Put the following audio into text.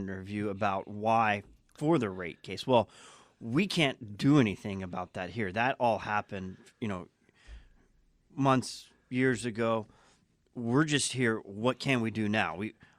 interview about why for the rate case. Well, we can't do anything about that here. That all happened, you know, months, years ago. We're just here. What can we do now? We